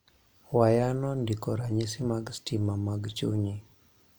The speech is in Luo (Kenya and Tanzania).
Wayano ndiko ranyisi mag stima mag chunyi.